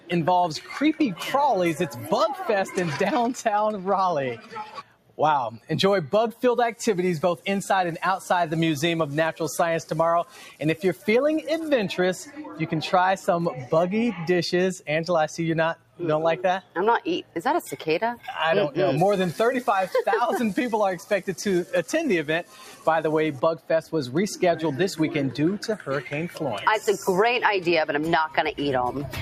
involves creepy crawlies. It's Bug Fest in downtown Raleigh. Wow. Enjoy bug-filled activities both inside and outside the Museum of Natural Science tomorrow. And if you're feeling adventurous, you can try some buggy dishes. Angela, I see you're not, you don't like that? I'm not eat. Is that a cicada? I don't know. More than 35,000 people are expected to attend the event. By the way, Bugfest was rescheduled this weekend due to Hurricane Florence. It's a great idea, but I'm not going to eat them.